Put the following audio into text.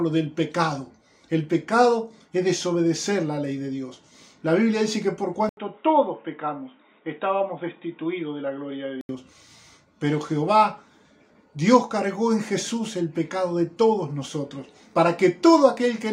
del pecado. El pecado es desobedecer la ley de Dios. La Biblia dice que por cuanto todos pecamos, estábamos destituidos de la gloria de Dios. Pero Jehová, Dios cargó en Jesús el pecado de todos nosotros, para que todo aquel que en